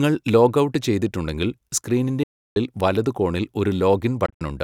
Log out ചെയ്തിട്ടുണ്ടെങ്കിൽ സ്ക്രീനിന്റെ മുകളിൽ വലത് കോണിൽ ഒരു ലോഗിൻ ബട്ടൺ ഉണ്ട്.